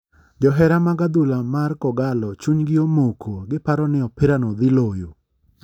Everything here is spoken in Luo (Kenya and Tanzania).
Johera mag adhula mar kogallo chuny gi omoko giparo ni opira no dhi loyo.